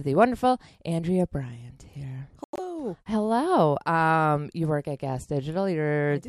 the wonderful Andrea Bryant here. Hello. Hello. Um, you work at Gas Digital. You're